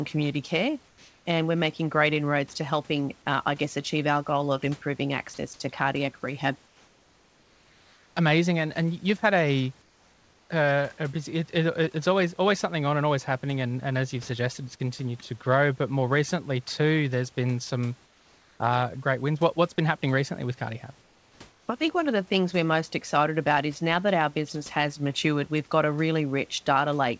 community care. And we're making great inroads to helping, uh, I guess, achieve our goal of improving access to cardiac rehab. Amazing. And, and you've had a uh, it, it, it's always always something on and always happening and, and as you've suggested it's continued to grow but more recently too there's been some uh, great wins. What, what's been happening recently with Cardi I think one of the things we're most excited about is now that our business has matured, we've got a really rich data lake